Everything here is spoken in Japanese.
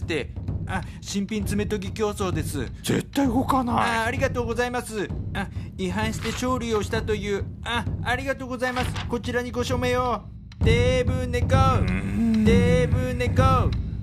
てあ新品爪とぎ競争です絶対動かないあありがとうございますあ違反して勝利をしたというあありがとうございますこちらにご署名をデーブネカウデーブネカウ